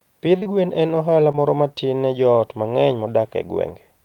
Pidh gwen en ohala moro matin ne joot mang'eny modak e gwenge.